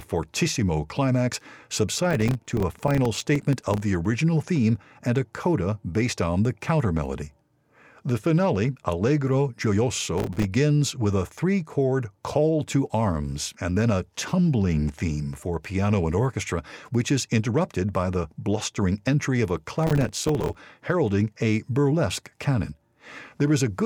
fortissimo climax, subsiding to a final statement of the original theme and a coda based on the counter melody. The finale, Allegro Gioioso, begins with a three chord call to arms and then a tumbling theme for piano and orchestra, which is interrupted by the blustering entry of a clarinet solo heralding a burlesque canon. There is a good